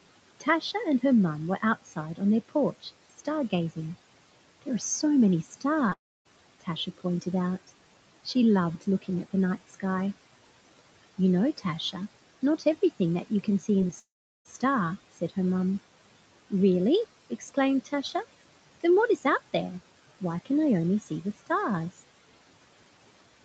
Tasha and her mum were outside on their porch, stargazing. There are so many stars, Tasha pointed out. She loved looking at the night sky. You know, Tasha, not everything that you can see in the star, said her mum. Really? exclaimed Tasha. Then what is out there? Why can I only see the stars?